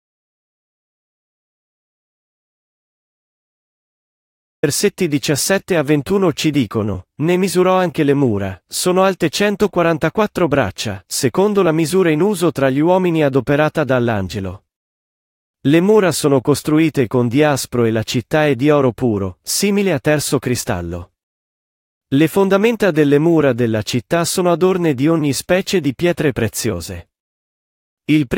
versetti 17 a 21 ci dicono, ne misurò anche le mura, sono alte 144 braccia, secondo la misura in uso tra gli uomini adoperata dall'angelo. Le mura sono costruite con diaspro e la città è di oro puro, simile a terzo cristallo. Le fondamenta delle mura della città sono adorne di ogni specie di pietre preziose. Il